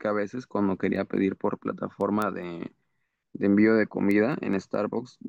que a veces cuando quería pedir por plataforma de, de envío de comida en Starbucks,